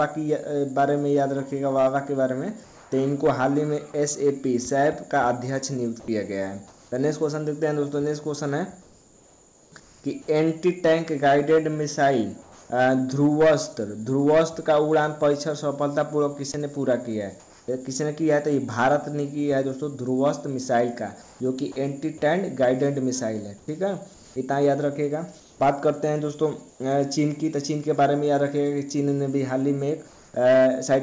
की बारे में याद रखिएगा बाबा के बारे में तो इनको हाल ही में एस ए पी सैफ का अध्यक्ष नियुक्त किया गया है तो नेक्स्ट क्वेश्चन देखते हैं दोस्तों नेक्स्ट क्वेश्चन है कि anti tank guided missile Dhruvastra Dhruvastra का उड़ान परीक्षण सफलतापूर्वक किसी ने पूरा किया है तो किसी ने किया है तो ये भारत ने किया है दोस्तों ध्रुवस्त मिसाइल का जो कि एंटी टैंड गाइडेंड मिसाइल है ठीक है इतना याद रखेगा बात करते हैं दोस्तों चीन की तो चीन के बारे में याद रखेगा कि चीन ने भी हाल ही में एक